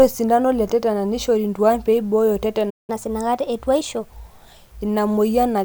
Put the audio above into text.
osintano letetenus nekshori intuaan pee eibooyo tetenus inakata etuashu, ina mweyian